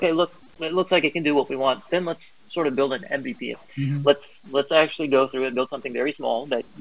okay, look, it looks like it can do what we want, then let's sort of build an MVP, Mm-hmm. Let's let's actually go through and build something very small that